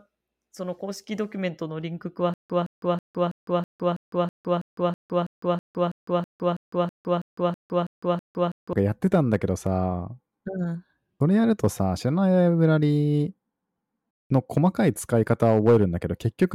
その公式ドキュメントのリンク食わかやってたんだけどさ、うん。それやるとさ、知らないライブラリーの細かい使い方を覚えるんだけど、結局